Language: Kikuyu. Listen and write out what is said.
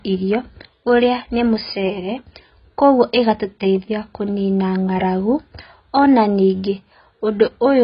irio, ũrĩa nĩ mũcere, koguo ĩgatũteithia kũnina ng'aragu. Ona ningĩ, ũndũ ũyũ